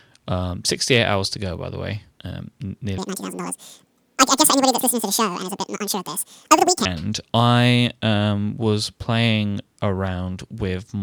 Um, Sixty-eight hours to go, by the way, um, nearly at ninety thousand dollars. I, I guess for anybody that's listening to the show and is a bit unsure of this, over the weekend, I um, was playing around with